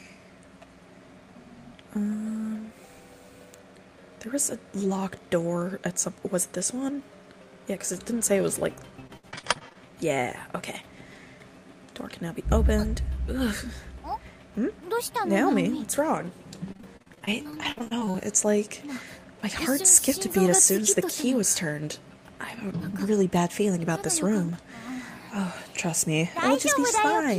um there was a locked door at some was it this one yeah because it didn't say it was like yeah okay door can now be opened Ugh. Hmm? Naomi, what's wrong? I I don't know. It's like my heart skipped a beat as soon as the key was turned. I have a really bad feeling about this room. Oh, trust me, it'll just be fine.